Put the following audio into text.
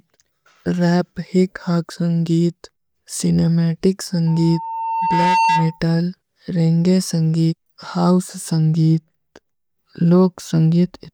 rape hip hop ସଂଗୀତ, cinematic ସଂଗୀତ, black metal, reggae ସଂଗୀତ, ହାଉସ ସଂଗୀତ, ଲୋକ ସଂଗୀତ